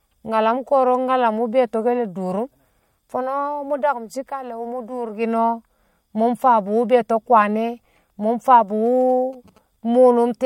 nyalan ko̱ro̱ nyalan wṵ be̱e̱to̱ke̱ le̱ dṵṵrṵm fo̱no̱ mṵ dakṵm kaale̱ mṵ mṵ dṵṵrki̱n mṵ mfaabṵ wṵ be̱e̱to̱ kwaan e̱, mṵ mfaaba mṵ mṵṵnṵm